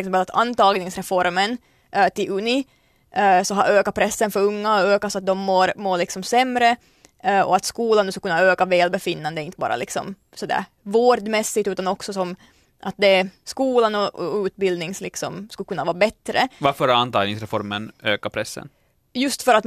liksom, att antagningsreformen äh, till Uni äh, så har ökat pressen för unga och ökat så att de mår, mår liksom sämre äh, och att skolan nu ska kunna öka välbefinnande, inte bara liksom sådär vårdmässigt utan också som att det, skolan och, utbildning liksom skulle kunna vara bättre. Varför har antagningsreformen ökat pressen? just för att